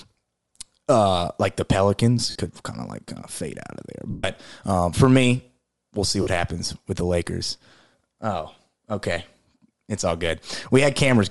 uh like the Pelicans could kind of like kind of fade out of there. But um for me, we'll see what happens with the Lakers. Oh, okay. It's all good. We had cameras